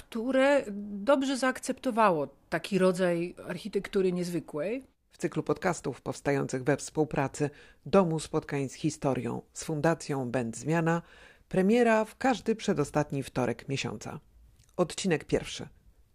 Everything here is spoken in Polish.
które dobrze zaakceptowało taki rodzaj architektury niezwykłej. W cyklu podcastów powstających we współpracy Domu Spotkań z Historią z Fundacją Będ Zmiana premiera w każdy przedostatni wtorek miesiąca. Odcinek pierwszy.